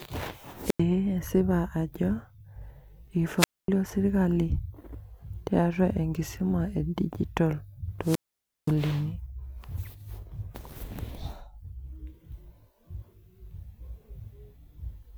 Eeh esipa ajo eifauluo sirkali te enkisuma e dijital sukuuluni.